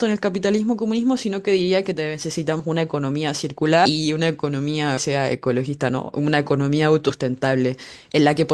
en el capitalismo comunismo, sino que diría que necesitamos una economía circular y una economía sea ecologista, ¿no? Una economía autosustentable, en la que, por